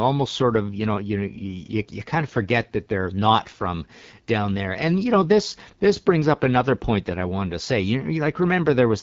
almost sort of you know you you you kind of forget that they're not from down there. And you know this this brings up another point that I wanted to say. You, you like remember there was